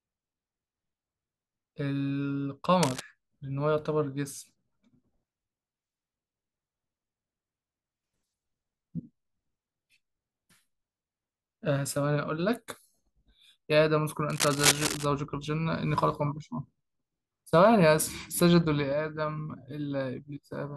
القمر لأن هو يعتبر جسم آه ثواني أقول لك يا آدم اذكر أنت وزوج- زوجك الجنة إني خلق من بشر ثواني بس سجدوا لآدم إلا إبليس أبى